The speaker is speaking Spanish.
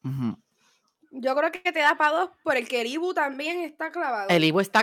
Yo creo que te da para dos por el Ibu también está clavado. El Ibu está